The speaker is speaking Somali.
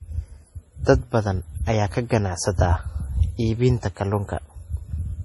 Dad badan ayaa ka ganacsada iibinta kalluunka.